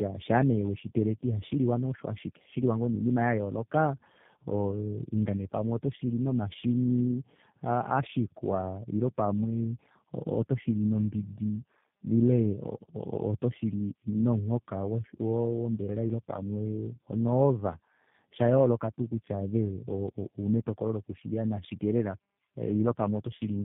Iyaa shaanee weshiteleke ihashiliwa nee osho ashike ohashiliwa noinima yayooloka inga nee pamwe otoshili nomashini ashikwa ile pamwe otoshili nombidi ile pamwe onomuhoka wombelela ile pamwe onoova oshayooloka tuukutya aave ouna etokolo loku shilifa nashike lela ile pamwe otoshili